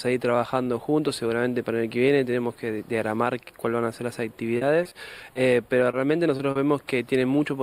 seguir trabajando juntos, seguramente para el que viene tenemos que diagramar cuáles van a ser las actividades, eh, pero realmente nosotros vemos que tiene mucho